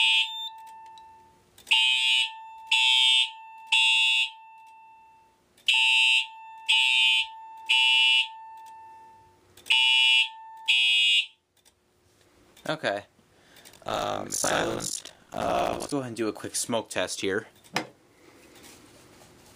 Okay. Um, it's silenced. Uh, let's go ahead and do a quick smoke test here.